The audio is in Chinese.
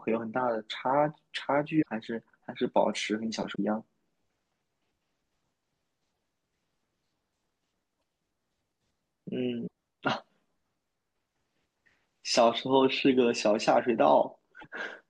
会有很大的差差距还是还是保持和你小时一样？嗯 啊，小时候是个小下水道。